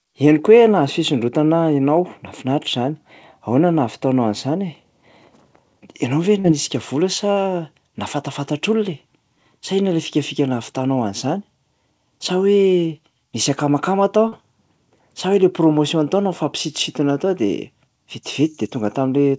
Henoko hoe nahazo fisondrotana ianao, mahafinaritra izany! Ahoana no nahavitanaao an'izany e? Ianao ve nanisika vola sa nahafantafantatr'olona e? Sa inona lay fikafika nahavitanao an'izany? Sa hoe nisy akamakama tao? Sa hoe lay promotion tao no nifampisintosintona tao de vetivety de tonga tam'le